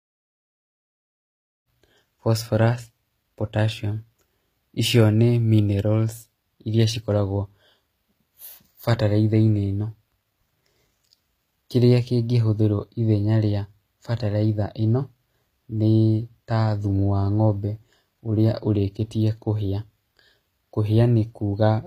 kuuga Nitrogen Phosphorous Potassium icio nĩ minerals iria cikoragwo bataraitha-inĩ ĩno, kĩrĩa kĩngĩhũthĩrwo ithenya rĩa bataraitha ĩno, nĩ ta thumu wa ngombe ũrĩa ũrĩkĩtie kũhĩa, kũhĩa nĩkuuga